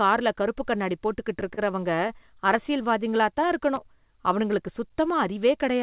கார்ல கறுப்புக் கண்ணாடி போட்டுக்கிட்டு இருக்கிறவங்க அரசியல்வாதிங்களாத் தான் இருக்கணும், அவனுங்களுக்கு சுத்தமா அறிவே